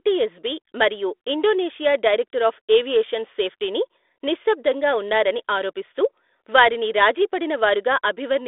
ATSB మరియు Indonesia director of aviation సేఫ్టీని నిశ్శబ్దంగా ఉన్నారని ఆరోపిస్తూ, వారిని రాజీ పడిన వారుగా